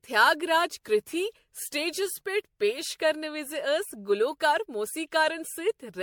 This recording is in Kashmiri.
تھیاگراج کرتھی سٹیجس پیٹھ پیش کرنہٕ وز ٲسۍ گلوکار موسیقارن سۭتۍ